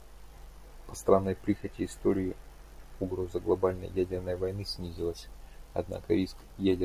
По странной прихоти истории угроза глобальной ядерной войны снизилась, однако риск ядерного